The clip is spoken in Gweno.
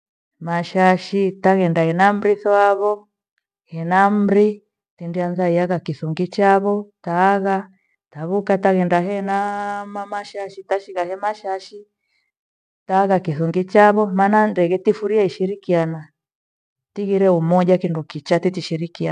mashashi taghenda ena mrithi wavo hena mri kingi yanga iyagha kisungi chagho kaagha tagokata genda henaaa ma- mashashi tashika hema shashi taagha kithungi chavo maana ndeghe tifurie ishirikiana. Tighire umoja kindo kichaa tichishirikiana.